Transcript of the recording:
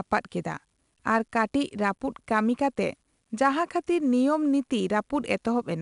ᱪᱟᱯᱟᱫ ᱠᱮᱫᱟ ᱟᱨ ᱠᱟᱴᱤᱪ ᱨᱟᱹᱯᱩᱫ ᱠᱟᱹᱢᱤ ᱠᱟᱛᱮ ᱡᱟᱦᱟᱸ ᱠᱷᱟᱹᱛᱤᱨ ᱱᱤᱭᱟᱹᱢ ᱱᱤᱛᱤ ᱨᱟᱹᱯᱩᱫ ᱮᱛᱚᱦᱚᱵ